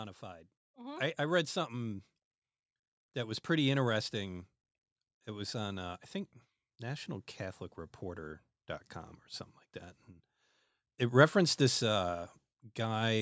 personified. Mm-hmm. I, I read something that was pretty interesting. It was on, uh, I think, National Catholic Reporter dot com or something like that. And it referenced this uh, guy